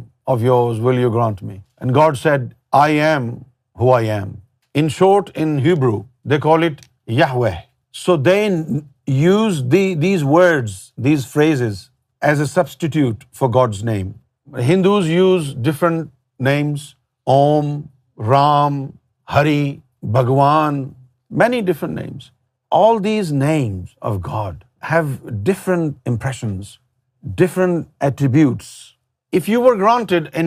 of yours will you grant me and God said I am who I am in in short Hebrew they call it یا so they use these words these phrases as a substitute for God's name Hindus use different names Om Ram Hari Bhagwan many different names all these names of God have different impressions different attributes if you were granted a